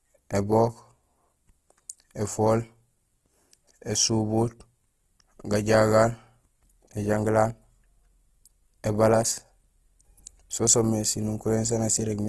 ébook, éfool, ésubuut, gajagal, éjangilaan, ébalaas so soomé sinukuréén san nak sirégmé